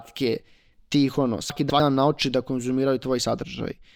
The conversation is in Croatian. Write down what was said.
podatke, tih ono, svaki dan nauči da konzumiraju tvoj sadržaj.